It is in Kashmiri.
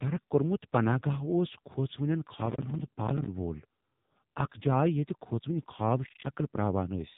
ترک كۄرمُت پناہ گاہ اوس كھوژونین خابن ہُند پالن وول ، اكھ جایہ ییتہِ كھوژوٕنہِ خواب شكل پر٘اوان ٲسۍ ۔